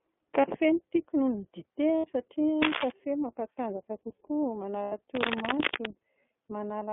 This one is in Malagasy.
Kafe no tiako noho ny dite satria kafe mampatanjaka kokoa, manala torimaso, manala